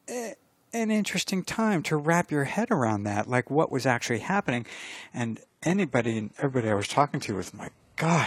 eh, an interesting time to wrap your head around that, like what was actually happening. And anybody and everybody I was talking to was like, gosh,